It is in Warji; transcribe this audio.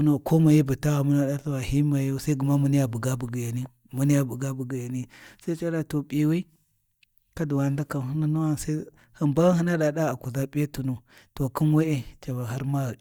ko mayi butawa muno ɗalthi va hi mayayuu, sai gma muniya buga bugyiyani, muniya buga bugyiyani. Sai ca ɗa to P’iwi kadu wa ndakau nunuwani sai hin bahin hyina ɗa a kuʒa P’iatinu, to khin we’e caba ma har ghi